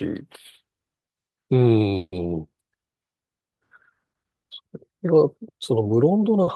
し。うん。いやそのブロンドの